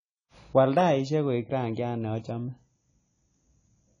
Waal taishek koek rangyat nachame